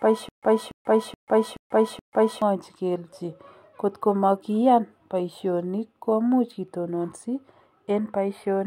kokakimwanchi kelchi kotkomakiyan paishonik komuch kitonosin en paishonik